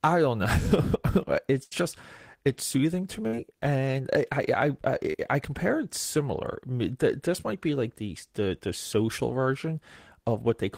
I don't know. it's just it's soothing to me, and I I I, I compare it similar. This might be like the the, the social version of what they